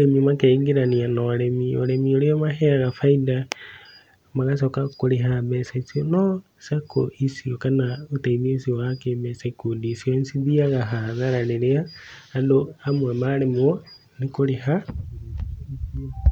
ũrĩmi makeingĩrania na ũrĩmi, ũrĩmi ũrĩa ũmaheaga baida magacoka kũrĩha mbeca icio, no sacco icio kana ũteithio ũcio wa kĩ mbeca ikundi icio nĩcithiaga hathara rĩrĩa andũ amwe maremwo nĩ kũrĩha